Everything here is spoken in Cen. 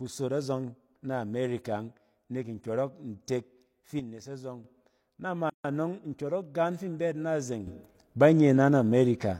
kus of azɔng ne amerika yɔng, nek nkyɔrɔk ntek fi nnes azɔng, nama anɔng nkyɔrɔ dot fi in bɛ yit ina azen ban ye ina na amerika.